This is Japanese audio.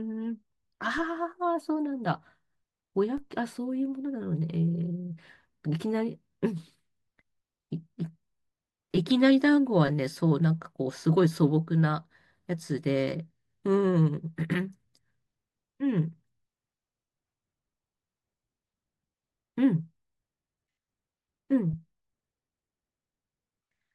ん。ああ、そうなんだ。おやき、あ、そういうものなのね。えーいきなり、うんい、いきなり団子はね、そう、なんかこう、すごい素朴なやつで。うん。うん。うん。うん。